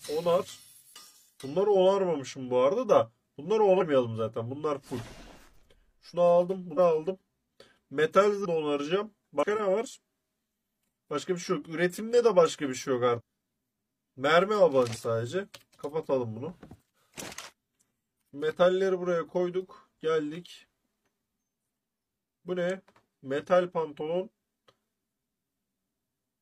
onar. Bunları onarmamışım bu arada da. Bunları onarmayalım zaten. Bunlar full. Şunu aldım. aldım. Metal zırhı onaracağım. Başka ne var? Başka bir şey yok. Üretimde de başka bir şey yok artık. Mermi avlanacağız sadece. Kapatalım bunu. Metalleri buraya koyduk. Geldik. Bu ne? Metal pantolon.